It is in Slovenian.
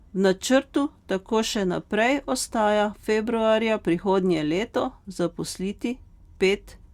V načrtu tako še naprej ostaja februarja prihodnje leto zaposliti pet